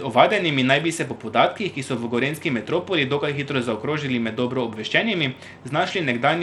ovadenimi naj bi se po podatkih, ki so v gorenjski metropoli dokaj hitro zakrožili med dobro obveščenimi, znašli nekdanji